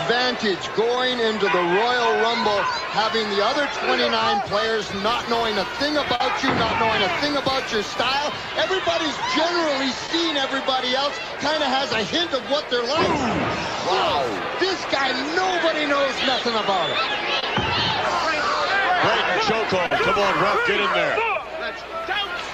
advantage going into the Royal Rumble, having the other 29 players not knowing a thing about you, not knowing a thing about your style. Everybody's generally seen everybody else, kind of has a hint of what they're like. Wow, this guy, nobody knows nothing about him. Great chokehold. Come on, ref, get in there.